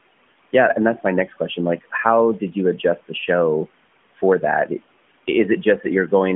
Yeah. And that's my next question. Like, how did you adjust the show for that? Is it just that you're going